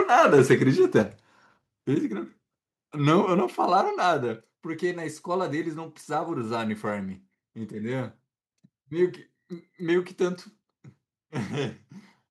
nada, você acredita? Eles que não- não, não falaram nada, porque na escola deles não precisava usar uniforme, entendeu? Meio que, meio que tanto.